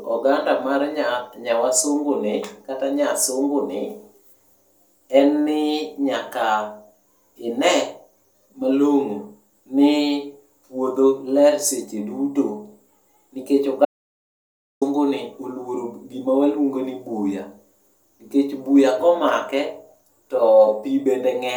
oganda mar nya wasungu ni kata nyasungu ni en ni nyaka ine malong'o ni puodho ler seche duto nikech oganda nyasungu ni oluoro gima waluongo ni buya, nikech buya komake to pii bende ng'eny